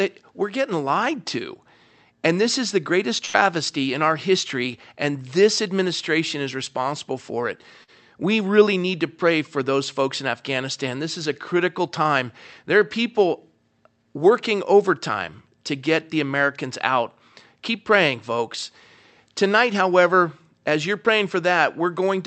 that we're getting lied to. And this is the greatest travesty in our history, and this administration is responsible for it. We really need to pray for those folks in Afghanistan. This is a critical time. There are people working overtime to get the Americans out. Keep praying, folks. Tonight, however, as you're praying for that, we're going